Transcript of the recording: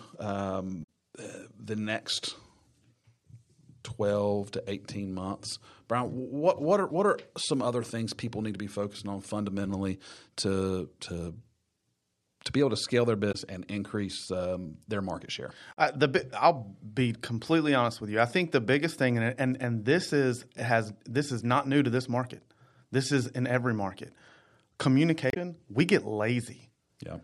the next 12 to 18 months. Brian, what what are what are some other things people need to be focusing on fundamentally to to to be able to scale their business and increase um, their market share? the I'll be completely honest with you. I think the biggest thing, and and and this is has this is not new to this market. This is in every market. Communication. We get lazy. Yeah.